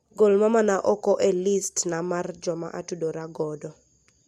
Gol mamana oko e listi na mar jomaatudora godo